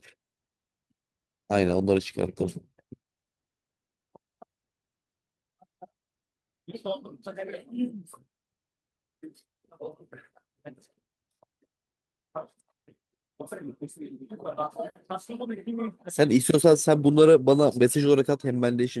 Aynen onları çıkarttım. Sen istiyorsan sen bunları bana mesaj olarak at. Hem ben de